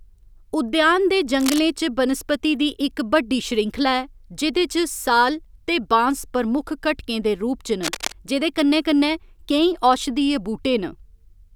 उद्यान दे जंगलें च बनस्पति दी इक बड्डी श्रृंखला ऐ जेह्‌‌‌दे च साल ते बाँस प्रमुख घटकें दे रूप च न जेह्‌दे कन्ने कन्ने केईं औशधीय बूह्‌‌टे न।